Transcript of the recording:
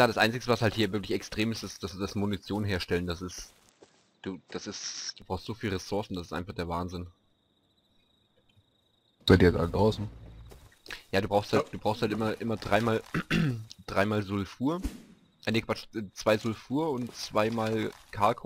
das Einzige, was halt hier wirklich extrem ist, ist, dass das Munition herstellen. Das ist... Du, das ist... Du brauchst so viel Ressourcen, das ist einfach der Wahnsinn. Seid ihr da draußen? Ja, du brauchst halt, du brauchst halt immer, immer dreimal, dreimal Sulfur. Äh, nee, Quatsch, äh, zwei Sulfur und zweimal Karkohl.